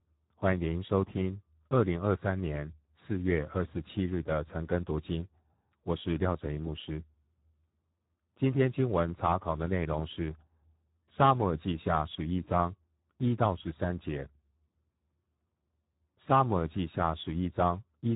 欢迎您收听二零二三年四月二十七日的晨更读经。我是廖泽一牧师。今天经文查考的内容是《沙母尔记下》十一章一到十三节，《沙姆尔记下》十一章一